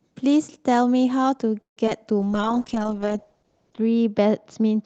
please tell me how to get to Mount Calvary Baptist